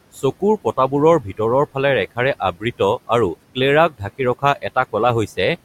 চকুৰ পতাবোৰৰ ভিতৰৰ ফালে ৰেখাৰে আবৃত আৰু স্ক্লেৰাক ঢাকি ৰখা এটা কলা হৈছে